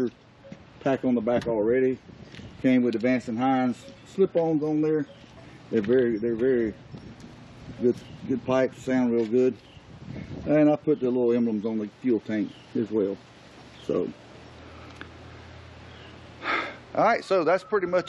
pack on the back already came with the Vance & Hines slip-ons on there they're very they're very good good pipes sound real good and I put the little emblems on the fuel tank as well so all right so that's pretty much